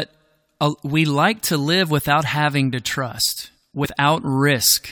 uh, we like to live without having to trust, without risk.